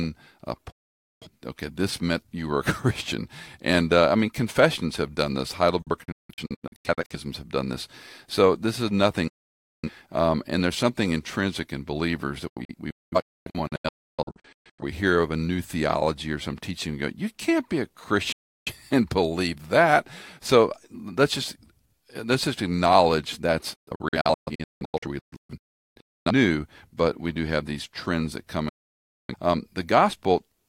uh, okay this meant you were a Christian, and uh, I mean confessions have done this. Heidelberg Confession, uh, catechisms have done this, so this is nothing Um, and there's something intrinsic in believers that we we watch someone else or or we hear of a new theology or some teaching and go you can't be a Christian and believe that. So let's just let's just acknowledge that's a reality in the culture we live in. It's not new, but we do have these trends that come Um, the gospel,